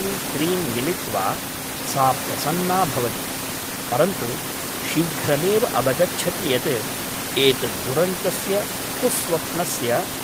त्रीन् मिलित्वा सा प्रसन्ना भवति, परन्तु शीघ्रमेव अवगच्छति यत् एतत् दुरन्तस्य कुस्वप्नस्य